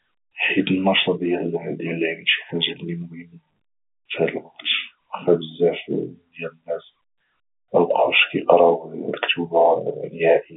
حيت النشر ديال العلم شي حاجة اللي مهمة فهاد الوقت وخا بزاف ديال الناس مبقاوش كقراو الكتوبا نهائيا